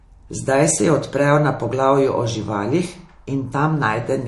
Zdaj se ji odprejo na poglavju o živalih in tam najde